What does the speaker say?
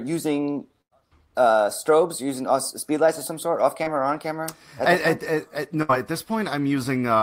using uh, strobes? using are using speed lights of some sort, off camera or on camera? At at, at, no, at this point, I'm using